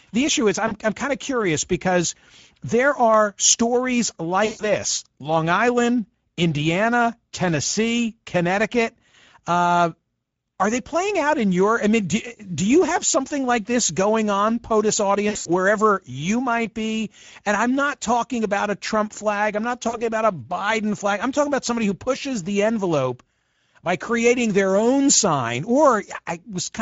the issue is I'm I'm kind of curious because there are stories like this: Long Island, Indiana, Tennessee, Connecticut. Uh, are they playing out in your? I mean, do, do you have something like this going on, POTUS audience, wherever you might be? And I'm not talking about a Trump flag. I'm not talking about a Biden flag. I'm talking about somebody who pushes the envelope by creating their own sign. Or I was kind